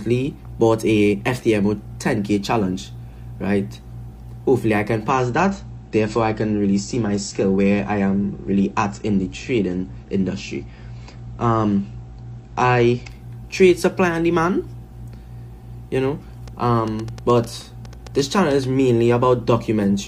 recently bought a FTMO 10k challenge, right? Hopefully I can pass that. Therefore, I can really see my skill where I am really at in the trading industry. Um, I treat supply and demand, you know. Um, but this channel is mainly about documentary